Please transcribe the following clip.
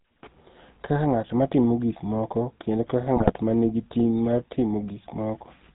Kaka ng�at ma timo gik moko kendo kaka ng�at ma nigi ting� mar timo gik moko